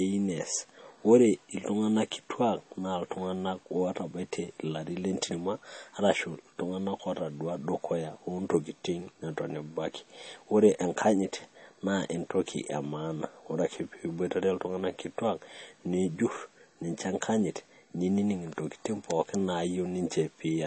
ore iltung'anak kituaak naa itung'anak ootabatie ilaein letirma, iltung'anak ootodua intokitin tedukuya , ore enkajit naa entoki sidai oleng'.